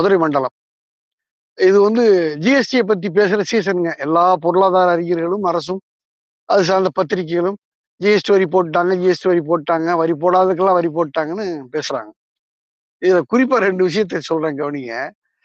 மதுரை மண்டலம் இது வந்து ஜிஎஸ்டியை பற்றி பேசுகிற சீசனுங்க எல்லா பொருளாதார அறிஞர்களும் அரசும் அது சார்ந்த பத்திரிகைகளும் ஜிஎஸ்டி வரி போட்டாங்க ஜிஎஸ்டி வரி போட்டாங்க வரி போடாததுக்கெல்லாம் வரி போட்டாங்கன்னு பேசுகிறாங்க இதில் குறிப்பாக ரெண்டு விஷயத்தை சொல்கிறேன் கவனிங்க